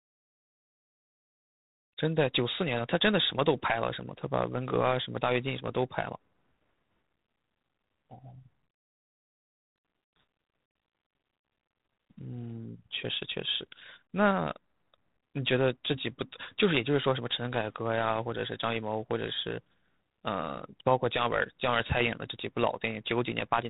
真的，九四年的，他真的什么都拍了，是吗？他把文革啊、什么大跃进什么都拍了。哦嗯，确实确实。那你觉得这几部，就是也就是说什么陈凯歌呀，或者是张艺谋，或者是呃，包括姜文儿姜文儿参演的这几部老电影，九几年、八几